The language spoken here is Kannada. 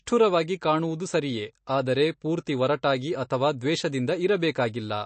ನಿಷ್ಠುರವಾಗಿ ಕಾಣುವುದು ಸರಿಯೆ, ಆದರೆ, ಪೂರ್ತಿ ಒರಟಾಗಿ ಅಥವಾ ದ್ವೇಷದಿಂದ ಇರಬೇಕಾಗಿಲ್ಲ.